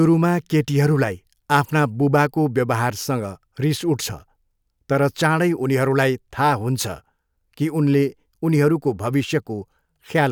सुरुमा केटीहरूलाई आफ्ना बुबाको व्यावहारसँग रिस उठ्छ तर चाँडै उनीहरूलाई थाहा हुन्छ कि उनले उनीहरूको भविष्यको ख्याल